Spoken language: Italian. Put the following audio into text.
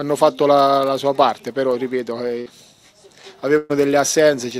hanno fatto la, la sua parte, però ripeto, eh, avevano delle assenze, c'è